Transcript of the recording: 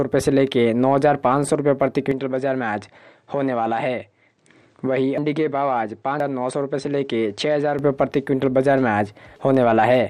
रुपये से लेके नौ हज़ार पाँच सौ रुपये प्रति क्विंटल बाजार में आज होने वाला है वहीं अरंडी के भाव आज पाँच हज़ार नौ सौ रुपये से लेके छः हज़ार रुपये प्रति क्विंटल बाजार में आज वाला है